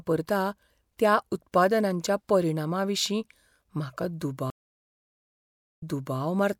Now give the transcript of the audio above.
वापरता त्या उत्पादनांच्या परिणामाविशीं म्हाका दुबाव मारता.